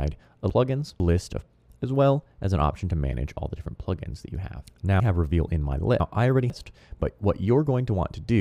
a list of plugins, as well as an option to manage all the different plugins that you have. Now, I already have Reveal in my list, but what you're going to want to do